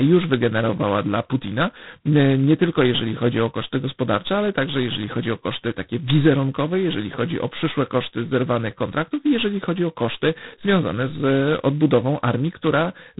już wygenerowała dla Putina, e, nie tylko jeżeli chodzi o koszty gospodarcze, ale także jeżeli chodzi o koszty takie wizerunkowe, jeżeli chodzi o przyszłe koszty zerwanych kontraktów i jeżeli chodzi o koszty związane z e, odbudową armii, która